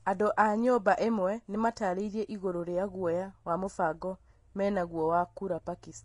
Andũ a nyũmba ĩmwe nĩmatarĩirie igũrũ rĩa gũoya wa mũbango menaguo wa kũra Pakistan